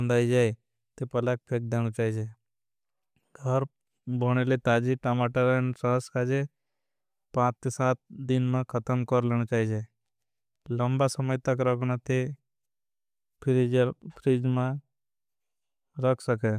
आई जाए ती पलाग फेक देनो। चाहिए भुनेले ताजी टोमाटर न शास खाजे पाथ ती साथ दिन में ख़तम। कर लेनो चाहिए समय तक रखना ते फ्रीज मा। रख सके